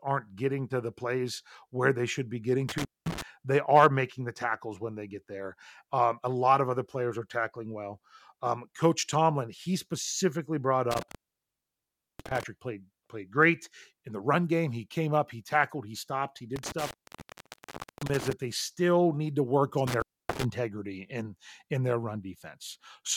aren't getting to the plays where they should be getting they are making the tackles when they get there. Um, a lot of other players are tackling well. Um, Coach Tomlin, he specifically brought Fitzpatrick played played great in the run game. He came up, he tackled, he stopped, he did that they still need to work on integrity in in their run defense.